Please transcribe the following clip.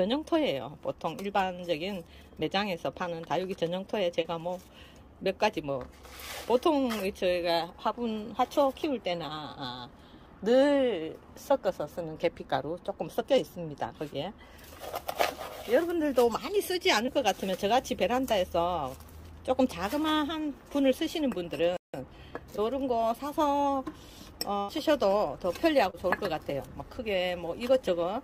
전용토예요. 보통 일반적인 매장에서 파는 다육이 전용토에 제가 뭐 몇 가지 뭐 보통 저희가 화분 화초 키울 때나 아, 늘 섞어서 쓰는 계피가루 조금 섞여 있습니다. 거기에 여러분들도 많이 쓰지 않을 것 같으면 저같이 베란다에서 조금 자그마한 분을 쓰시는 분들은 이런 거 사서 어, 쓰셔도 더 편리하고 좋을 것 같아요 막 크게 뭐 이것저것